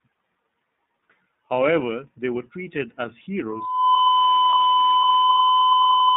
However, they were treated as heroes when they were finally freed.